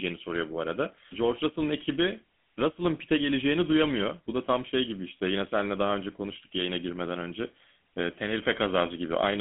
soruyor bu arada. George Russell'ın ekibi Russell'ın pite geleceğini duyamıyor. Bu da tam şey gibi işte yine seninle daha önce konuştuk yayına girmeden önce. E, Tenerife kazası gibi aynı